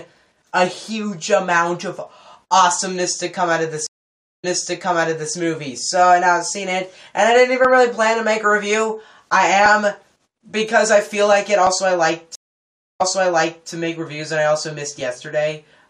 a huge amount of awesomeness to come out of this movie. So and I've seen it, and I didn't even really plan to make a review. I am because I feel like it. Also, I like to make reviews, and I also missed yesterday's